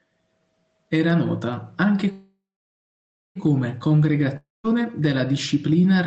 Era nota anche come Congregazione della disciplina